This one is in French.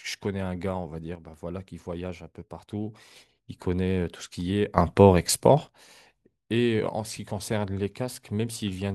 je connais un gars, on va dire, ben voilà, qui voyage un peu partout. Il connaît euh, tout ce qui est import-export. Et en ce qui concerne les casques, même s'ils viennent